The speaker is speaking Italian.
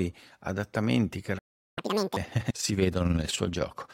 adattamenti che rapidamente si vedono nel suo gioco.